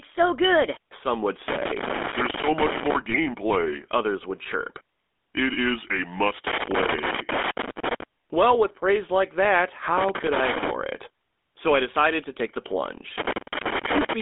so good, some would say. There's so much more gameplay, others would chirp. It is a must play. Well, with praise like that, how could I ignore it? So I decided to take the plunge. Truth be